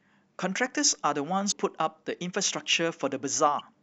contractors are the ones put up the infrastructure for the bazaar